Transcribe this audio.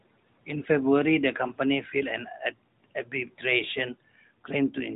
in February the company filed an arbitration claim to